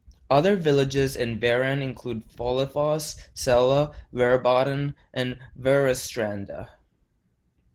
Other villages in Verran include Follafoss, Sela, Verrabotn, and Verrastranda.